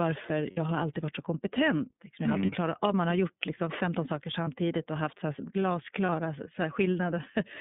varför jag har alltid varit så kompetent. Liksom jag har mm. alltid klarat av, man har gjort liksom 15 saker samtidigt och haft så glasklara så här skillnader.